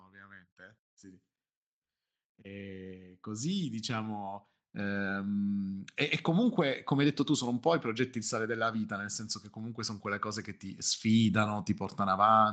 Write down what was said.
ovviamente. Sì. sì. E così, diciamo, Ehm, e, e comunque, come hai detto tu, sono un po' i progetti il sale della vita, nel senso che comunque sono quelle cose che ti sfidano, ti portano